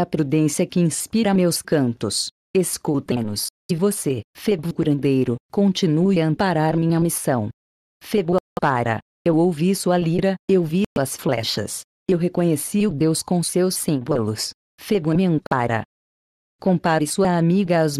a prudência que inspira meus cantos. Escutem-nos, e você, febo curandeiro, continue a amparar minha missão. Feboa Ampara. Eu ouvi sua lira, eu vi suas flechas. Eu reconheci o Deus com seus símbolos. Feboa me ampara. Compare sua amiga às